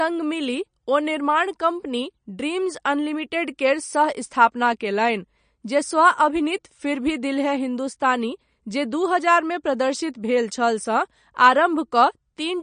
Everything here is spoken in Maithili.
सङ्ग मिलि, ओ निर्माण कम्पनी ड्रीम्ज अनलिमिटेड केर सह स्थापना कयलनि, जे स्व अभिनीत फिर भी दिल है हिन्दुस्तानी जे दू हजार मे प्रदर्शित भेल छल सँ आरम्भकऽ तीनटा